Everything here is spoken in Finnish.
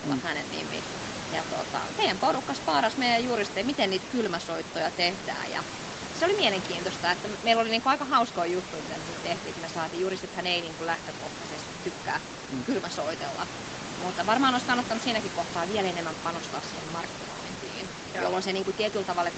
olla mm. hänen nimi ja tota, teidän porukka sparas meidän juristeja, miten niitä kylmäsoittoja tehdään ja se oli mielenkiintoista, että meillä oli niin kuin aika hauskoja juttuja, mitä me sitten tehtiin, kun me saatiin. Juristithan ei niin kuin lähtökohtaisesti tykkää mm. kylmäsoitella. Mutta varmaan olisi kannattanut siinäkin kohtaa vielä enemmän panostaa siihen markkinointiin, Joo. jolloin se niin kuin tietyllä tavalla, että